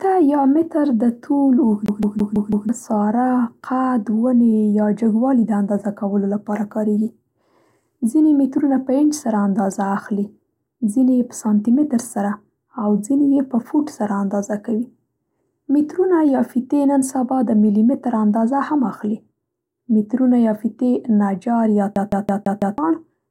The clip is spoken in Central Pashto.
یا متر د طول، اوږده، ساره، قد، ونې یا جګوالي د اندازه کولو لپاره کارېږي. ځینې مترونه په انچ سره اندازه اخلي، ځینې یې په سانتي متر سره او ځینې یې په فوټ سره اندازه کوي. مترونه یا فیطې نن سبا د ملي متر اندازه هم اخلي. مترونه یا فیطې نجار یا ترکاڼ،